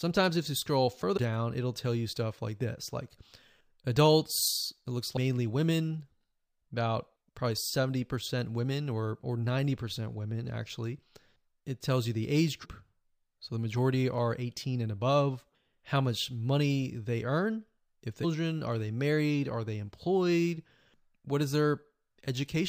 sometimes if you scroll further down it'll tell you stuff like this like adults it looks mainly women about probably 70% women or, or 90% women, actually. It tells you the age group. So the majority are 18 and above, how much money they earn, if they children, are they married, are they employed, what is their education